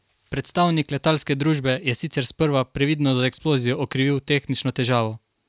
Predstavnik letalske družbe je sicer sprva previdno za eksplozijo okrivil tehnično težavo.